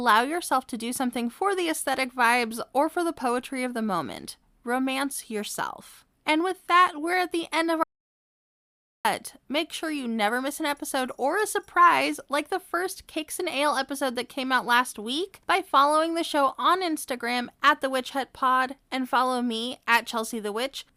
Allow yourself to do something for the aesthetic vibes or for the poetry of the moment. Romance yourself. And with that, we're at the end of Hut. Make sure you never miss an episode or a surprise like the first Cakes and Ale episode that came out last week by following the show on Instagram at the Witch Hut Pod and follow me at Chelsea the Witch